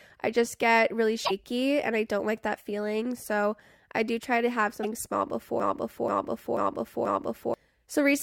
I just get really shaky and I don't like that feeling. So I do try to have something small before So